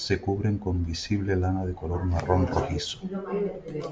se cubren con visible lana de color marrón rojizo.